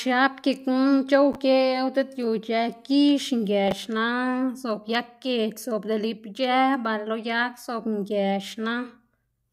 xiab gikná c̲h̲ow geꞌw diꞌt yu ic̲h̲ë gix ngë xna zob yag geꞌc̲h̲ zob dela ic̲h̲ë ba lo yag zob ngë xna.